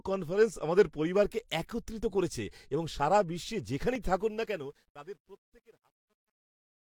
conference আমাদের পরিবারকে একত্রিত করেছে এবং সারা বিশ্বে যেখানেই থাকুক না কেন তাদের প্রত্যেকের হাসিমুখ দেখে খুব ভালো